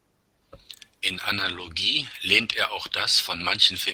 In Analogie lehnt er auch das von manchen